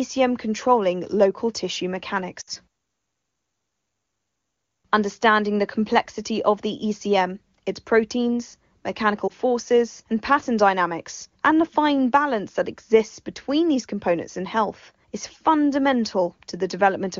ECM controlling local tissue mechanics. Understanding the complexity of the ECM, its proteins, mechanical forces, and pattern dynamics, and the fine balance that exists between these components in health is fundamental to the development